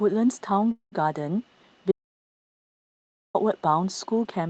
Woodlands Town Garden Outward Bound School Camp